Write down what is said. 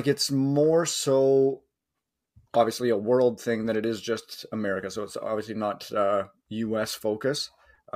it's more so obviously a world thing than it is just America. So it's obviously not uh, U.S. focus.